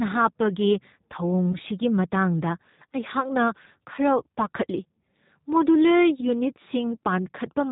ꯍꯥꯞꯄꯒꯤ ꯊꯧꯑꯣꯡꯁꯤꯒꯤ ꯃꯇꯥꯡꯗ ꯑꯩꯍꯥꯛꯅ ꯈꯔ ꯄꯥꯈꯠꯂꯤ꯫ ꯃꯣꯗ꯭ꯌꯨꯂꯔ ꯌꯨꯅꯤꯠꯁꯤꯡ ꯄꯥꯟꯈꯠꯄ